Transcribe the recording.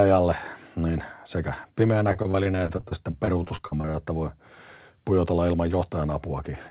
ajajalle niin sekä pimeä näkövälineet että sitten peruutuskamera, että voi pujotella ilman johtajan apuakin